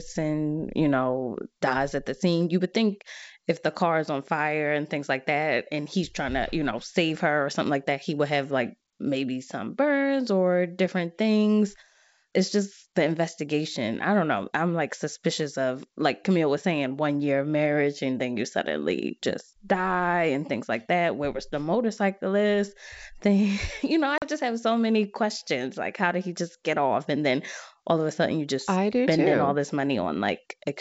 person, you know, dies at the scene. You would think if the car is on fire and things like that, and he's trying to, you know, save her or something like that, he would have like maybe some burns or different things. It's just the investigation. I don't know. I'm like suspicious of, like Camille was saying, one year of marriage and then you suddenly just die and things like that. Where was the motorcyclist thing? you know, I just have so many questions. Like, how did he just get off? And then all of a sudden you just I do spending too. all this money on like